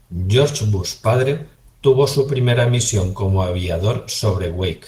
George Bush padre tuvo su primera misión como aviador sobre Wake.